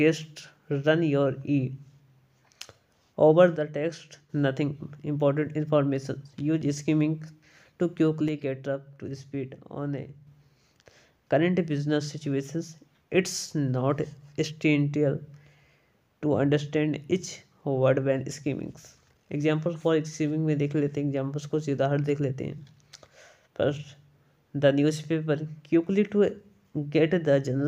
guest run your eye over the text nothing important information use skimming to quickly get up to speed on a current business situations it's not essential to understand each word when skimming examples for skimming में देख examples को सीधा हर देख first the newspaper quickly to get the general